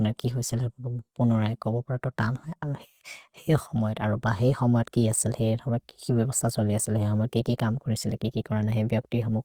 न कि होइ सेल पनोर् है, कबो परतो तम् है, अर्हो हेइ होमो है, अर्हो ब हेइ होमो है कि यसल् है, अर्हो ब किकि बेबस्त छलि यसल् है, हेइ होमो किकि कम् कोरि सेल, किकि करन है, हेइ बिअक्ति होमो